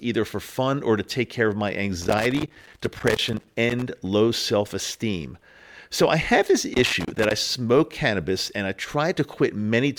either for fun or to take care of my anxiety, depression, and low self esteem. So I have this issue that I smoke cannabis and I tried to quit many